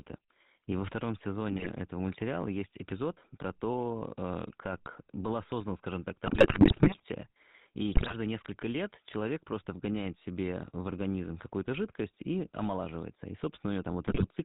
И во втором сезоне этого мультсериала есть эпизод про то, э, как была создана, скажем так, таблетка бессмертия, и каждые несколько лет человек просто вгоняет себе в организм какую-то жидкость и омолаживается. И, собственно, у него там вот этот цикл,